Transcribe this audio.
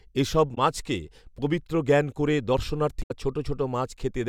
এসব মাছকে পবিত্র জ্ঞান করে দর্শনার্থীরা ছোট ছোট মাছ খেতে